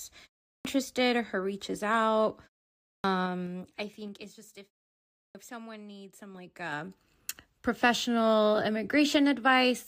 interested or who reaches out. Um, I think it's just if you if someone needs some like uh, professional immigration advice,